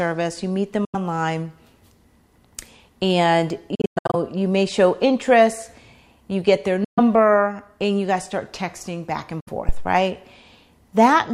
service, you meet them online, and you know, you may show interest, you get their number, and you guys start texting back and forth, right? That